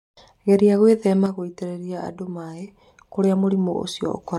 Geria gwĩthema gũitĩrĩria andũ maĩ kũrĩa mũrimũ ũcio